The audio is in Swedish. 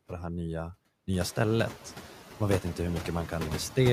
på det här nya, nya stället. Man vet inte hur mycket man kan investera,